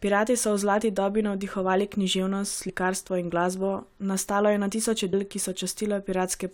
Pirati so v zlati dobi navdihovali književnost, slikarstvo in glasbo, nastalo je na tisoče del, ki so častila piratske